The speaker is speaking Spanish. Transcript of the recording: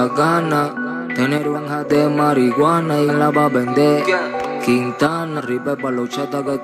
gana. Tener granja de marihuana y quién la va a vender. Quintana, Ripe para los chatas que